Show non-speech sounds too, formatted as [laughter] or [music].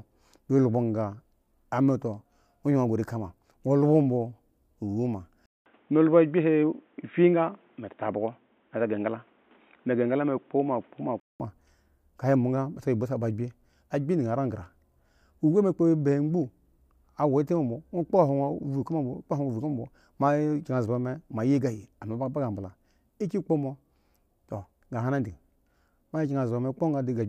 bunga ameto [unintelligible] nwo lub agbi fyye ga mi tabogo ga mi engla emb mi kpo engla klo mi hiki kpo ba agbi lub mi wo agbi lub mi bwo ewu kya mi di mi uphim awo kabmo mo kyenzba mi mo hwi awo ka a ra mi gya mi lomi a ki kpo mo mi humi awo kabmo mo kyenzba mi